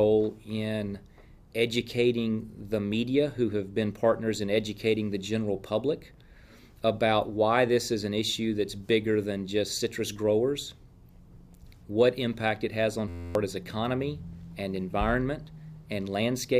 role in educating the media, who have been partners in educating the general public about why this is an issue that's bigger than just citrus growers, what impact it has on Florida's economy and environment and landscape.